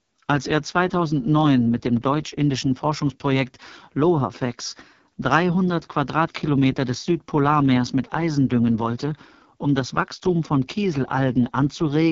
Als er 2009 mit dem deutsch-indischen Forschungsprojekt LOHAFEX 300 Quadratkilometer des Südpolarmeers mit Eisen düngen wollte, um das Wachstum von Kieselalgen anzuregen,